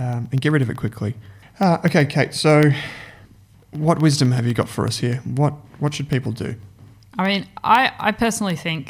um, and get rid of it quickly. Uh, okay, Kate. So, what wisdom have you got for us here? What what should people do? I mean, I, I personally think